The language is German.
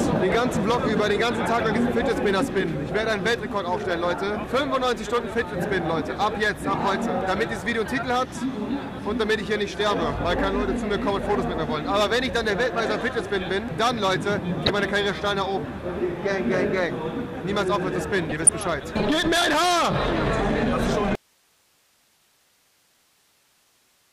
den ganzen Vlog über, den ganzen Tag lang diesen Fidget Spinner spinnen. Ich werde einen Weltrekord aufstellen, Leute. 95 Stunden Fidget Spin, Leute. Ab jetzt, ab heute. Damit dieses Video einen Titel hat und damit ich hier nicht sterbe, weil keine Leute zu mir kommen und Fotos mit mir wollen. Aber wenn ich dann der Weltmeister im Fidget Spin bin, dann, Leute, geht meine Karriere steil nach oben. Gang, gang, gang. Niemals aufhören zu spinnen, ihr wisst Bescheid. Gebt mir ein Haar! Gottverdammt,